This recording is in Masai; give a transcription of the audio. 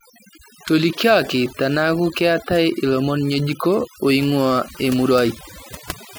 tolikioki teneeku keetae ilomon ng'ejuko oing'uaa emurua ai